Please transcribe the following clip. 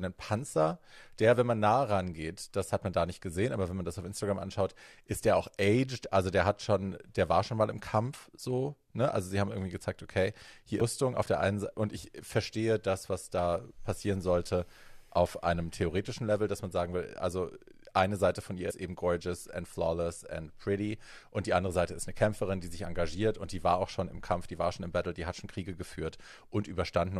Panzer, der, wenn man nah rangeht, das hat man da nicht gesehen, aber wenn man das auf Instagram anschaut, ist der auch aged, also der hat schon, der war schon mal im Kampf so, ne? Also sie haben irgendwie gezeigt, okay, hier Rüstung auf der einen Seite und ich verstehe das, was da passieren sollte auf einem theoretischen Level, dass man sagen will, also eine Seite von ihr ist eben gorgeous and flawless and pretty und die andere Seite ist eine Kämpferin, die sich engagiert und die war auch schon im Kampf, die war schon im Battle, die hat schon Kriege geführt und überstanden